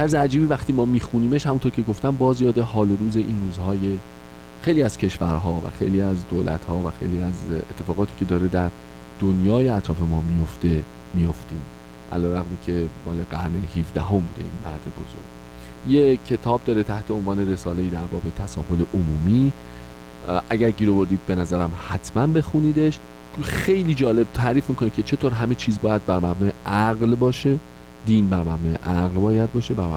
طرز عجیبی وقتی ما میخونیمش همونطور که گفتم باز یاد حال و روز این روزهای خیلی از کشورها و خیلی از دولتها و خیلی از اتفاقاتی که داره در دنیای اطراف ما میفته میافتیم علیرغمی که مال قرن 17 هم بوده این مرد بزرگ یه کتاب داره تحت عنوان رساله در باب تساهل عمومی اگر گیر آوردید به نظرم حتما بخونیدش خیلی جالب تعریف میکنه که چطور همه چیز باید بر مبنای عقل باشه دین بر مبنای عقل باید باشه بر